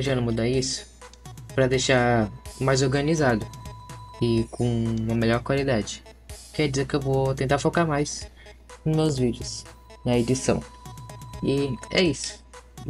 mudar isso para deixar mais organizado e com uma melhor qualidade. Quer dizer que eu vou tentar focar mais nos meus vídeos, na edição. E é isso.